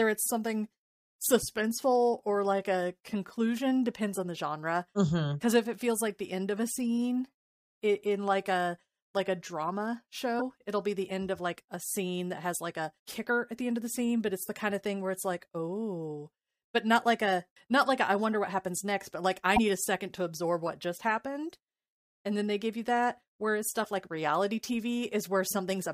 it's something suspenseful or like a conclusion, depends on the genre. Because mm-hmm. if it feels like the end of a scene it, in like a like a drama show, it'll be the end of like a scene that has like a kicker at the end of the scene, but it's the kind of thing where it's like, oh, but not like a not like a, I wonder what happens next, but like I need a second to absorb what just happened. And then they give you that Whereas stuff like reality TV is where something's